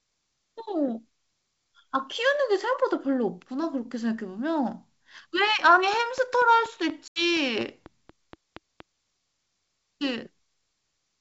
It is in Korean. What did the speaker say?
어. 아, 키우는 게 생각보다 별로 없구나, 그렇게 생각해보면. 왜? 아니, 햄스터로 할 수도 있지. 그치?